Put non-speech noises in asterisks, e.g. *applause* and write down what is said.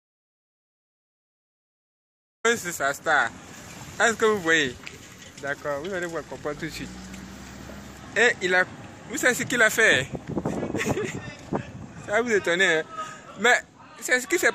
amoureuse de sa star. Est-ce que vous voyez D'accord, vous allez voir comprendre tout de suite. Et il a. Vous savez ce qu'il a fait hein? *laughs* Ça va vous étonner. Hein? Mais c'est ce qui s'est